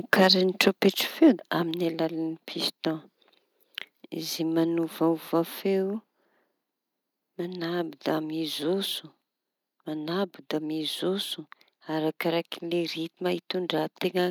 famokarana traompetry feo da amin'ny alalañy pistaôn. Izy mañovanova feo mañabo da mijotso arakaraky lay ritma itondrateña